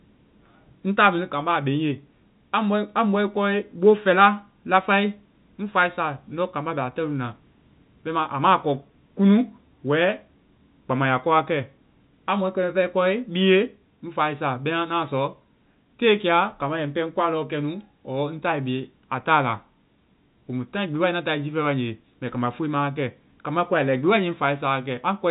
ŋ ta bhii, kambá a be ŋje. A mɔ-a mɔɛ kɔe bo fɛla lafae, ŋ faaɛ sa. Ndɔ kambá bɛ a tɛluŋna. Bɛma a maa kɔ kunu, wɛ, kpaŋmu a ya kɔ wa kɛ. A mɔɛ kɛnu pɛ kɔe biye, ŋ faai sa. Bɛma na sɔ te kɛ a, kambá yɛ ŋ pɛɛ kɔa kɛnu. ɔɔ ŋ taɛ be a ta la. Komu táai gbi wae nge na tae jiifɛ, mbɛ kambá fúue ma wa kɛ. Kambá aŋ kɔe a lɛi gbi, ŋ fai sa wa kɛ. Aŋ kɔe,